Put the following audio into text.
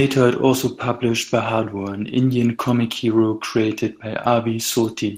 Later it also published Bahadur, an Indian comic hero created by Aabid Surti.